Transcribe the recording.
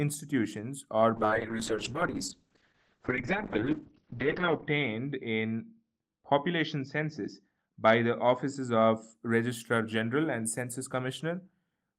institutions or by research bodies. For example, data obtained in population census by the offices of Registrar General and Census Commissioner